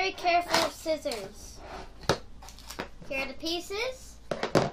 careful of scissors. Here are the pieces.